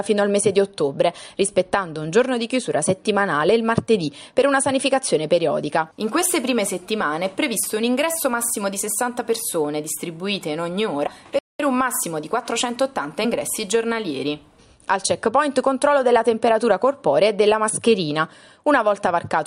fino al mese di ottobre, rispettando un giorno di chiusura settimanale il martedì per una sanificazione periodica. In queste prime settimane è previsto un ingresso massimo di 60 persone distribuite in ogni ora per un massimo di 480 ingressi giornalieri giornalieri. Al checkpoint controllo della temperatura corporea e della mascherina. Una volta varcato